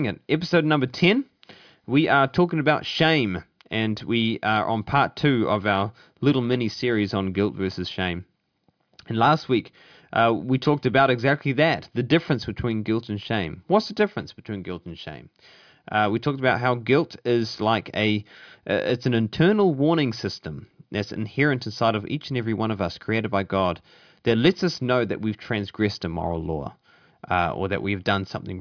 it. Episode number 10, we are talking about shame, and we are on part two of our little mini series on guilt versus shame. And last week, uh, we talked about exactly that the difference between guilt and shame. What's the difference between guilt and shame? Uh, we talked about how guilt is like a uh, it's an internal warning system that's inherent inside of each and every one of us, created by God, that lets us know that we've transgressed a moral law uh, or that we've done something